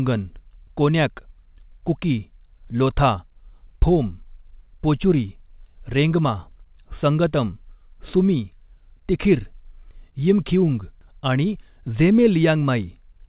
कोन्याक, कुकी, लोथा, फोम, पोचुरी, रेंगमा, संगतम, सुमी, तिखिर, यिमखिउंग आणि झेमे लियांगमाई